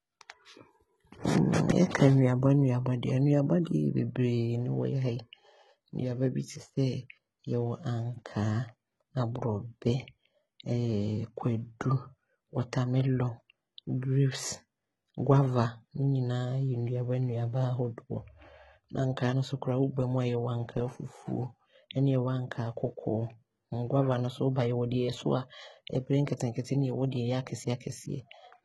Yɛka nnuaba nnuaba deɛ a, nnuaba deɛ ɛyɛ beberee na ɛwɔ yɛn ha yi, nnuaba bi tesɛ yɛwɔ ankaa, abrɔbɛ, kwadu, watermelon, grapes, guava ne nyinaa yɛ nnuaba nuaba ahodoɔ. Na ankaa no so koraa woba mu a yɛwɔ ankaa fufuo ne ankaa kɔkɔɔ, ne guava no nso yɛwɔ deɛ ɛso a ɛbere nketenkete ne nea ɛyɛ akɛseɛ akɛseɛ.